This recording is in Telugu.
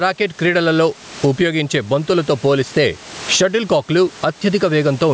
ర్యాకెట్ క్రీడలలో ఉపయోగించే బంతులతో పోలిస్తే షట్టిల్కాక్లు అత్యధిక వేగంతో